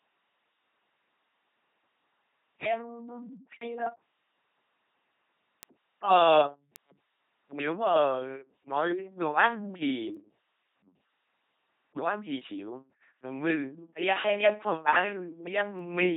em hay ờ, nếu mà nói đồ ăn thì đồ ăn thì chỉ mình đi hay đi ăn phở à đi, đi ăn mì